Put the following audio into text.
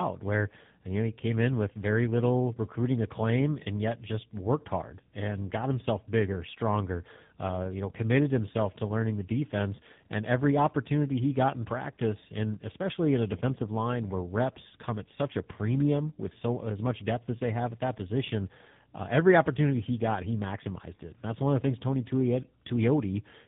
about, where, you know, he came in with very little recruiting acclaim and yet just worked hard and got himself bigger, stronger, uh, you know, committed himself to learning the defense. And every opportunity he got in practice, and especially in a defensive line where reps come at such a premium with so as much depth as they have at that position, uh, every opportunity he got, he maximized it. That's one of the things Tony Tuioti